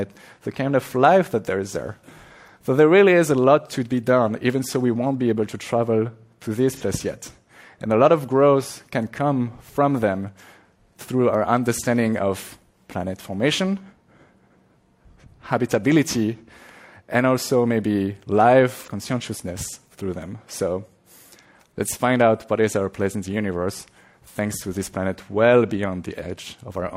the kind of life that there is there? So there really is a lot to be done, even so we won't be able to travel to this place yet. And a lot of growth can come from them through our understanding of planet formation, habitability, and also maybe life conscientiousness through them. So let's find out what is our place in the universe thanks to this planet well beyond the edge of our